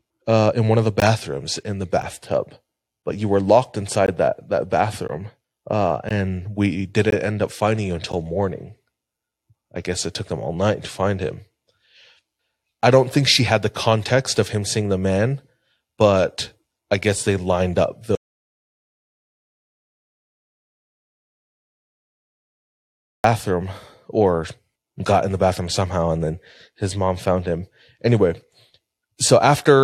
uh, in one of the bathrooms in the bathtub. But you were locked inside that that bathroom uh, and we didn't end up finding you until morning. I guess it took them all night to find him. I don't think she had the context of him seeing the man, but I guess they lined up those bathroom or got in the bathroom somehow, and then his mom found him. Anyway, so after